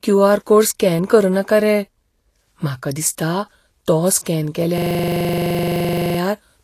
Q. R. Code scan करनाका रे. म्हाका दिसता, तो स्कॅन केल्यार